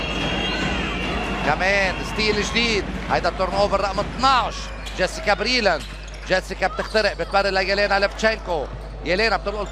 كمان ستيل جديد هيدا التورن اوفر رقم 12 جيسيكا بريلاند جيسيكا بتخترق بتمرر ليلينا ليفتشينكو يلينا بتنقل